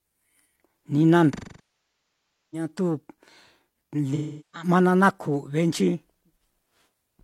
Ni nanda'anchi ñatu na'ma naá, na ku'venchi.